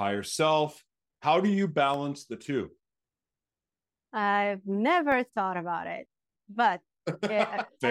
higher self. How do you balance the two? I've never thought about it, but uh,